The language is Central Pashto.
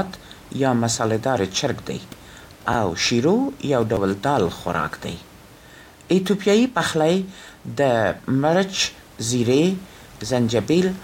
یو مسالې‌دار چرګ دی، او «شیرو» یو ډول دال خوراک دی. ایتوپیایي پخلی د مرچ، زیرې، زنجبیل